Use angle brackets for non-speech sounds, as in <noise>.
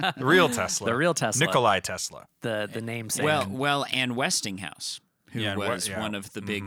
real <laughs> Tesla. The real Tesla. Nikolai Tesla. The the namesake. Well, well, and Westinghouse, who yeah, was yeah. one of the big mm-hmm.